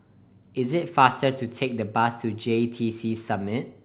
is it faster to take the bus to J T C Summit